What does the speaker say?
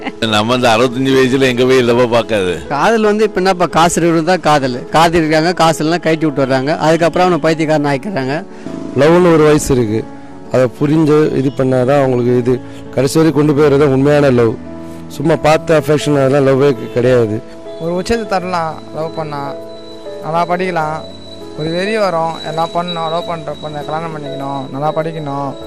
நம்ம அந்த அறுபத்தஞ்சு வயசில் எங்கே போய் லவ் பார்க்காது காதல் வந்து இப்போ என்னப்பா காசு இருக்கிறது தான் காதல் காதல் இருக்காங்க காசுலாம் கட்டி விட்டு வர்றாங்க அதுக்கப்புறம் அவனை பைத்தியக்காரன் ஆயிக்கிறாங்க லவ்னு ஒரு வயசு இருக்குது அதை புரிஞ்சு இது பண்ணால் தான் அவங்களுக்கு இது கடைசி வரைக்கும் கொண்டு போயிடுறது உண்மையான லவ் சும்மா பார்த்து அஃபெக்ஷன் அதெல்லாம் லவ்வே கிடையாது ஒரு உச்சத்தை தரலாம் லவ் பண்ணால் நல்லா படிக்கலாம் ஒரு வெறி வரும் எல்லாம் பண்ணணும் அலோவ் பண்ணுற பொண்ணை கல்யாணம் பண்ணிக்கணும் நல்லா படிக்கணும்